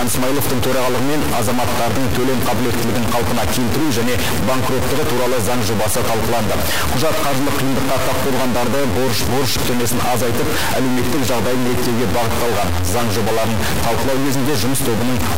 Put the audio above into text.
Смайловтың төрағалығымен азаматтардың төлем қабілеттілігін қалпына келтіру және банкроттығы туралы заң жобасы талқыланды құжат қаржылық қиындыққа тап болғандарды борыш борыш жүктемесін азайтып әлеуметтік жағдайын реттеуге бағытталған заң жобаларын талқылау кезінде жұмыс тобының